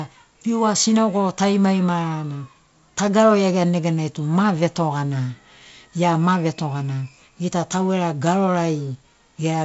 piua sinaugoro tarimarimara na ta garoiagiani tu ma vetogana ia ma vetogana gita taugera garorai gera